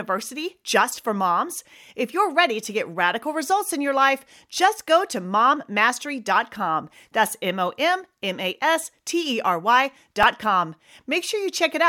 university just for moms? If you're ready to get radical results in your life, just go to mommastery.com. That's M O M M A S T E R Y.com. Make sure you check it